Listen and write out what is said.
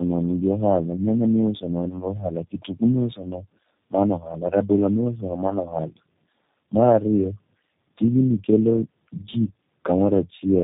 ngo ohala, nyanya miusono en go ohala, kitungu miusono mano ohala, rabolo miusono mano ohala. Mar ariyo, tijni kelo ji kamoro achiel